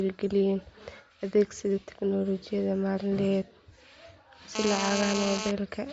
dhiirrigeliyeen adeegsiga tiknoolajiyadda maaliyadeed sida lacagaha mobilka